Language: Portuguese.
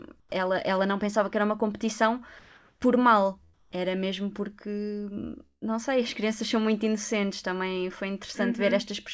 ela, ela não pensava que era uma competição por mal. Era mesmo porque, não sei, as crianças são muito inocentes. Também foi interessante uhum. ver estas